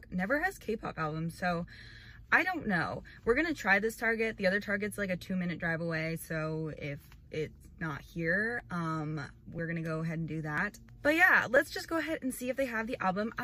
never has K-pop albums. So I don't know. We're going to try this Target. The other Target's like a two minute drive away. So if it's not here, um, we're going to go ahead and do that. But yeah, let's just go ahead and see if they have the album.